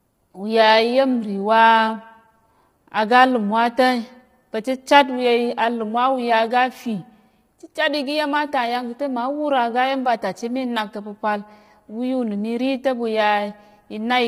uya iyemri wa aga limwá ta̱ pa̱ chichat uye alimwá uya gafi chichat igiyem ata yangta̱ te ma wur agayem vata chit minag ka̱pa̱pal ɓuyu nəm iri te ɓuya ina